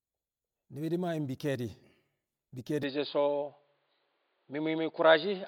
ni̱bi̱ di̱ mma yu̱m bi kẹe̱di̱ bi ke̱e̱di̱ so̱ mi̱ mwi̱i̱ mwi̱i̱ ku̱u̱ra shi̱